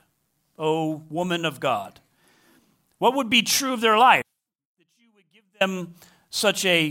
O oh, woman of God. What would be true of their life them such a